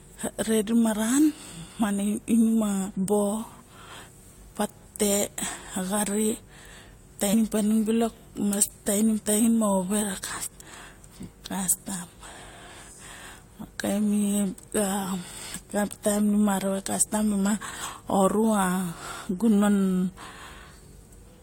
redy maran maning a bo patete axari ma tainim balok na mas a tainim taxin vera kastam kaim e a taem nu mara vet kastam ma oru a gunon